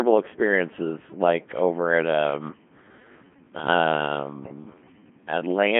experiences like over at um um